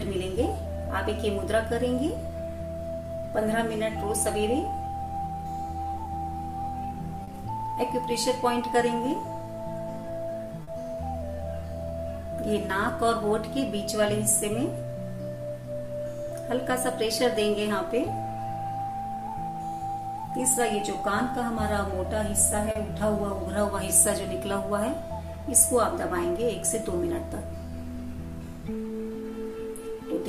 मिलेंगे आप एक ये मुद्रा करेंगे पंद्रह मिनट रोज सवेरे एक्यूप्रेशर पॉइंट करेंगे ये नाक और होठ के बीच वाले हिस्से में हल्का सा प्रेशर देंगे यहाँ पे तीसरा ये जो कान का हमारा मोटा हिस्सा है उठा हुआ उभरा हुआ हिस्सा जो निकला हुआ है इसको आप दबाएंगे एक से दो मिनट तक तो